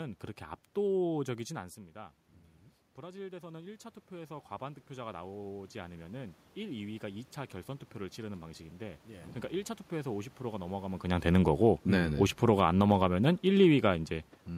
그렇게 압도적이진 않습니다. 음. 브라질 대선은 1차 투표에서 과반 득표자가 나오지 않으면은 1, 2위가 2차 결선 투표를 치르는 방식인데, 예. 그러니까 1차 투표에서 50%가 넘어가면 그냥 되는 거고, 네네. 50%가 안 넘어가면은 1, 2위가 이제 음.